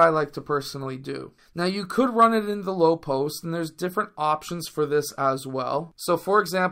I like to personally do. Now you could run it in the low post and there's different options for this as well. So for example,